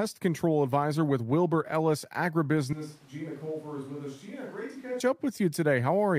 pest control advisor with Wilbur Ellis Agribusiness, Gina Colfer is with us. Gina, great to catch up with you today. How are